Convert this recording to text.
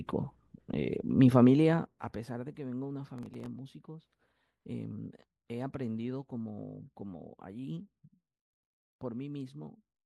Eh, mi familia, a pesar de que vengo de una familia de músicos, em, he aprendido como, como allí. por mí mismo